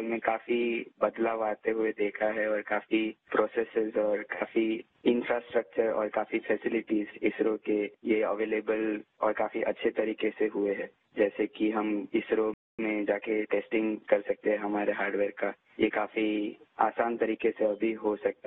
में काफी बदलाव आते हुए देखा है और काफी प्रोसेसेस और काफी इंफ्रास्ट्रक्चर और काफी फैसिलिटीज इसरो के ये अवेलेबल और काफी अच्छे तरीके से हुए हैं जैसे कि हम इसरो में जाके टेस्टिंग कर सकते हैं हमारे हार्डवेयर का ये काफी आसान तरीके से अभी हो सकता